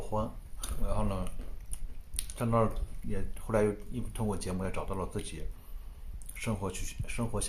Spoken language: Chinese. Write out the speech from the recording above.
婚，然后呢，在那儿也后来又通过节目也找到了自己生活去生活下